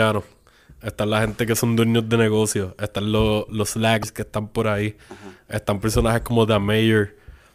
están la gente que son dueños de negocios, están los, los que están por ahí, están personajes como The Mayor,